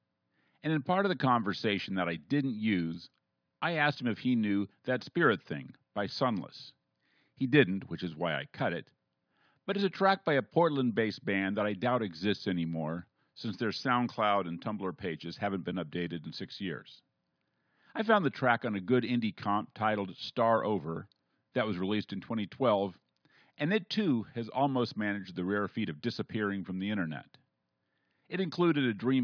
And in part of the conversation that I didn't use, I asked him if he knew That Spirit Thing by Sunless. He didn't, which is why I cut it. But it's a track by a Portland based band that I doubt exists anymore, since their SoundCloud and Tumblr pages haven't been updated in six years. I found the track on a good indie comp titled Star Over that was released in 2012, and it too has almost managed the rare feat of disappearing from the internet. It included a dream